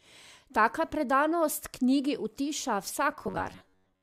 Taka predanost knjigi utiša vsakogar!